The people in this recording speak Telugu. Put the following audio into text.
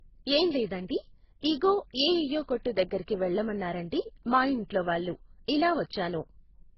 ఏం లేదండీ, ఇగో ఎ ఎయ్యో కొట్టు దగ్గరకి వెళ్ళమన్నారండి మా ఇంట్లోవాళ్ళు, ఇలా వచ్చాను.